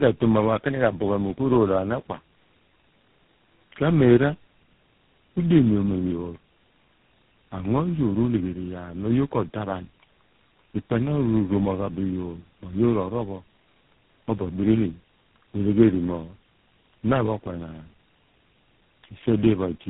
ka to ma bo̱ akienigh abughe nuu korolonaan ghan okpa ka meera udea mion iyoor ango iyoor oleghe riyaar di toor kada phan ipe na ruru maa gha bo̱ iyoor mo yoor ooroh pho obo abiri ni pho olegheri mo na kue naan esi adean pho a zi sos